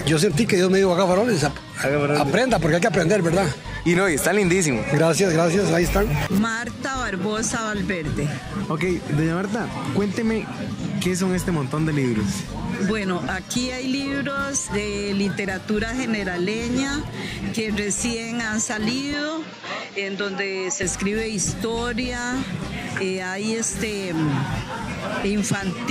yo sentí que Dios me dijo, haga faroles, aprenda, porque hay que aprender, ¿verdad? Y no, y está lindísimo. Gracias, gracias, ahí están. Barbosa Valverde. Ok, doña Marta, cuénteme qué son este montón de libros. Bueno, aquí hay libros de literatura generaleña que recién han salido, en donde se escribe historia, eh, hay este